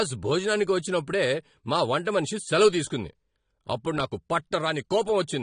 భోజనానికి వచ్చినప్పుడే మా వంటమనిషి సెలవు తీసుకుంది. అప్పుడు నాకు పట్టరానికోపం వచ్చింది!